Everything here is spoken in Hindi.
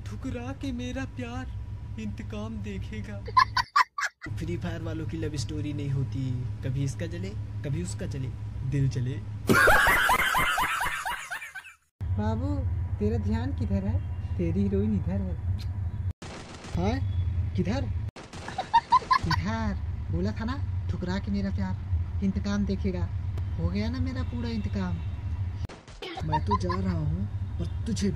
ठुकरा के मेरा प्यार इंतकाम देखेगा फ्री फायर वालों की लव स्टोरी नहीं होती कभी इसका जले कभी उसका जले दिल जले तेरा ध्यान किधर है तेरी हीरोइन इधर है हाँ किधर इधर बोला था ना ठुकरा के मेरा प्यार इंतकाम देखेगा हो गया ना मेरा पूरा इंतकाम मैं तो जा रहा हूँ पर तुझे